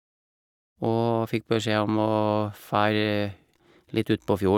Og fikk beskjed om å fær litt utpå fjorden.